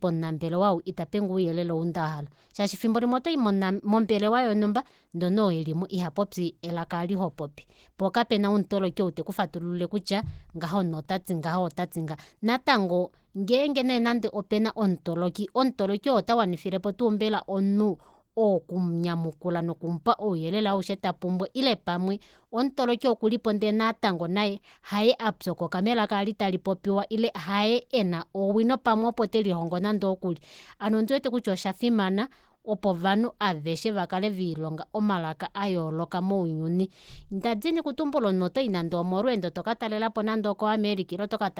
pomunambelwa ou itapenge ouyelele ou ndahala shaashi shaashi efimbo limwe otoyi mombelewa yonhumba ndee omunhu ou elimo ihapopi elaka aali hopopi pookapena omutoloki oo tekufatululile kutya ngaha omunhu otati ngaha otati ngaha natango ngeenge nee opena omutoloki omutoloki oo otawanifilepo tuu mbela omunhu oo okumunyamukula nokumupa ouyelele aushe tapumbwa ile pamwe ile pamwe omutoloki okulipo ndee haye apyokoka melaka eli talipopiwa ile aye ena owino pamwe opo telihongo nande ookuli hano ondiwete kutya oshafimana opo ovanhu aveshe vakale velilonga omalaka ayooloka mounyuni ndadini okutumbula omunhu otoyi nande omolweendo tokatalelepo nande oko america ile oto